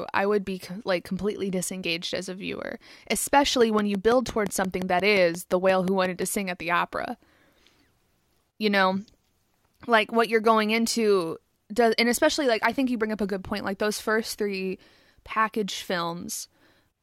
I would be like completely disengaged as a viewer, especially when you build towards something that is the whale who wanted to sing at the opera. You know, like what you're going into does, and especially like I think you bring up a good point. Like those first three package films